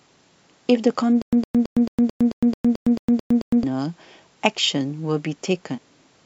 if the conduct criminal action will be taken